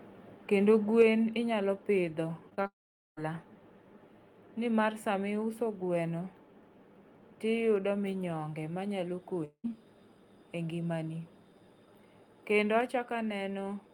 kendo gwen inyalo pidho kaka ohala. Ni mar sama iuso gweno tiyudo minyonge manyalo konyi e ngimani. Kendo achak aneno